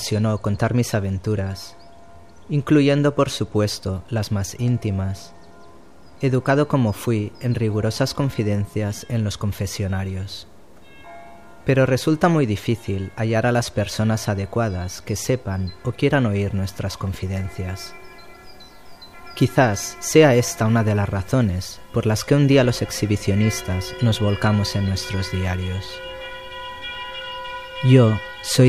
apasionó contar mis aventuras, incluyendo por supuesto las más íntimas, educado como fui en rigurosas confidencias en los confesionarios. Pero resulta muy difícil hallar a las personas adecuadas que sepan o quieran oír nuestras confidencias. Quizás sea esta una de las razones por las que un día los exhibicionistas nos volcamos en nuestros diarios. Yo soy